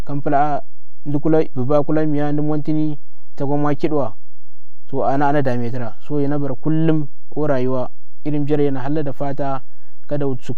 kandplan aa mda kula ɓba kula miya mdu mwantini to kwa mwa kiɗiwa, to anah ana dametira. kullum akwa rayuwa iri mmsijiyar ngniyana haralada fata kada wuti sur